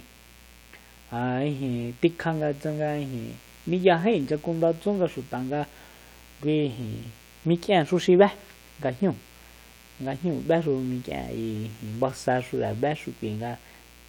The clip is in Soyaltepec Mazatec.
ja tikja tsanga ijin ni'yaji incha kunda tsunga xuta nga kui ijin mik'ien xu xi bé nga jñúu nga jñu béxu mik'ien ayi basexura béxu kui nga